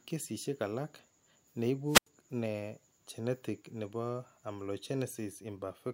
kesisiek alak, neibu ne genetic ne po amelogenesis imperfecta